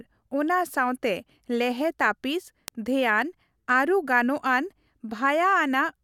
ᱚᱱᱟ ᱥᱟᱶᱛᱮ ᱞᱮᱦᱮ ᱛᱟᱹᱯᱤᱥ, ᱫᱷᱮᱭᱟᱱ, ᱟᱹᱨᱩ ᱜᱟᱱᱚᱜᱼᱟᱱ, ᱵᱷᱟᱹᱨᱭᱟᱹ ᱟᱱᱟᱜ